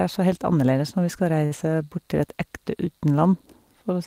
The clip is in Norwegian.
er så helt annerledes når vi skal reise bort til et ekte utenland, for å